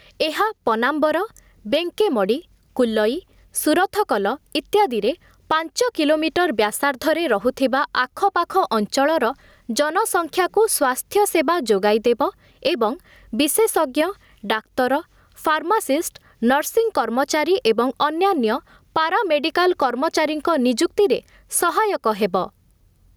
ଏହା ପନାମ୍ବର, ବେଙ୍କେମଡ଼ି, କୁଲଇ, ସୁରଥକଲ ଇତ୍ୟାଦିରେ ପାଞ୍ଚ କିଲୋମିଟର ବ୍ୟାସାର୍ଦ୍ଧରେ ରହୁଥିବା ଆଖପାଖ ଅଞ୍ଚଳର ଜନସଖ୍ୟାକୁ ସ୍ୱାସ୍ଥ୍ୟସେବା ଯୋଗାଇ ଦେବ ଏବଂ ବିଶେଷଜ୍ଞ, ଡାକ୍ତର, ଫାର୍ମାସିଷ୍ଟ, ନର୍ସିଂ କର୍ମଚାରୀ ଏବଂ ଅନ୍ୟାନ୍ୟ ପାରା ମେଡିକାଲ କର୍ମଚାରୀଙ୍କ ନିଯୁକ୍ତିରେ ସହାୟକ ହେବ ।